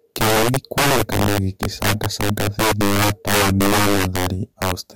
Kĩng'ang'i kuonekana gĩkĩcangacanga thĩinĩ wa taũni ya Mathari